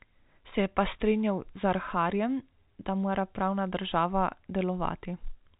Se je pa strinjal z Arharjem, da mora pravna država delovati.